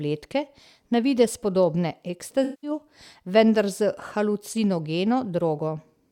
tabletke, na videz podobne ekstaziju, vendar s halucinogeno drogo.